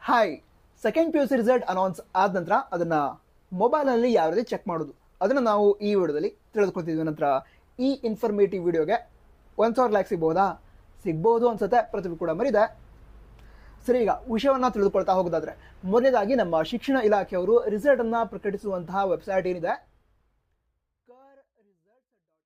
hi second P U C result announce ಆದ ನಂತರ ಅದನ್ನು ಮೊಬೈಲ್ನಲ್ಲಿ ಯಾವ ರೀತಿ ಚೆಕ್ ಮಾಡೋದು ಅದನ್ನು ನಾವು ಈ ವಿಡಿಯೋದಲ್ಲಿ ತಿಳಿದುಕೊಳ್ತಿದ್ದೀವಿ ನಂತರ ಈ ಇನ್ಫಾರ್ಮೇಟಿವ್ ವಿಡಿಯೋಗೆ ಒಂದು ಸಾವಿರ ಲ್ಯಾಕ್ ಸಿಗ್ಬೋದಾ ಸಿಗ್ಬೋದು ಅನ್ಸುತ್ತೆ ಪ್ರತಿಭೆ ಕೂಡ ಮರಿದೆ ಸರಿ ಈಗ ವಿಷಯವನ್ನು ತಿಳಿದುಕೊಳ್ತಾ ಹೋಗೋದಾದರೆ ಮೊದಲನೇದಾಗಿ ನಮ್ಮ ಶಿಕ್ಷಣ ಇಲಾಖೆಯವರು ರಿಸಲ್ಟನ್ನು ಪ್ರಕಟಿಸುವಂತಹ ವೆಬ್ಸೈಟ್ ಏನಿದೆ ಕರ್ ರಿಸಲ್ಟ್ಸ್ ಡಾಟ್